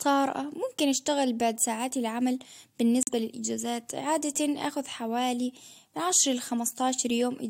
طارئة ممكن أشتغل بعد ساعات العمل، بالنسبة للإنجازات عادة آخد حوالي لخمسة عشر يوم